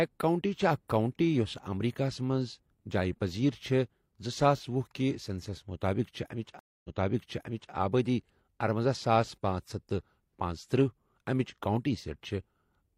county چھےٚ اَکھ county یۄس اَمریکہس مَنٛز جایہِ پٕزیٖر چھےٚ زٕساس وُہ کہِ سَؠنسَس مُطٲبِق چھےٚ اَمِچ آبٲدی ارۄنزہَ ساس پانژہ ہتھ پنژتٔرہ اَمِچ کَونٹی سِیٖٹ چھےٚ